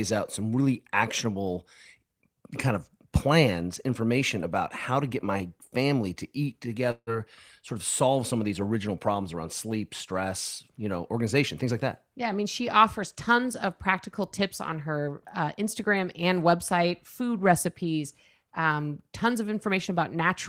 out some really actionable kind of plans, information about how to get my family to eat together, sort of solve some of these original problems around sleep, stress, you know, organization, things like that. Yeah, I mean, she offers tons of practical tips on her uh, Instagram and website, food recipes, um, tons of information about natural